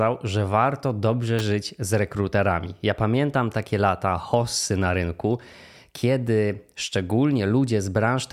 że warto dobrze żyć z rekruterami. Ja pamiętam takie lata hossy na rynku, kiedy szczególnie ludzie z branż